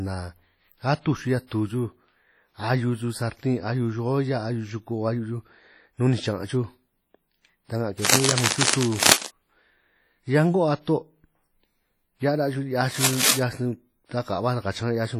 chana, atuj xuj 'hiaj tu xuj ahiu xuj sarten ahiu xuj olla ahiu xuj koo ahiu xuj nunj ninj xiñan' xuj, tanga' ke ta huin 'hiaj 'ngo chutu hiaj ngo' ato' hiaj 'na' xuj ni'hiaj xuj 'hiaj xuj taj ka'huaj kakachan' 'hiaj xuj